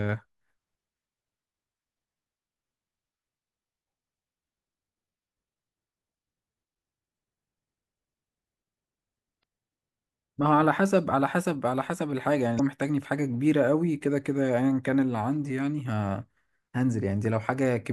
ما هو على حسب على حسب على حسب الحاجة يعني محتاجني في حاجة كبيرة قوي كده كده ايا كان اللي عندي يعني ه... هنزل يعني دي لو حاجة